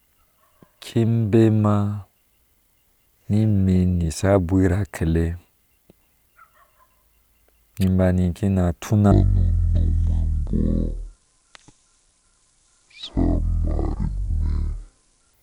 kin bemo niime in nyisha a nwira akele ni bani kina tuna nu unom ebɔɔ sha mar ime